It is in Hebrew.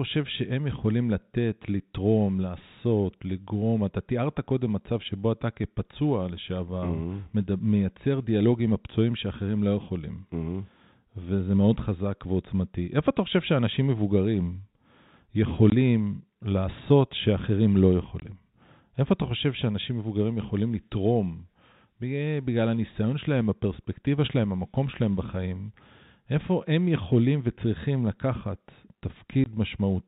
חושב שהם יכולים לתת, לתרום, לעשות, לגרום? אתה תיארת קודם מצב שבו אתה כפצוע לשעבר, mm-hmm. מד... מייצר דיאלוג עם הפצועים שאחרים לא יכולים. Mm-hmm. וזה מאוד חזק ועוצמתי. איפה אתה חושב שאנשים מבוגרים יכולים לעשות שאחרים לא יכולים? איפה אתה חושב שאנשים מבוגרים יכולים לתרום? בגלל הניסיון שלהם, הפרספקטיבה שלהם, המקום שלהם בחיים, איפה הם יכולים וצריכים לקחת תפקיד משמעותי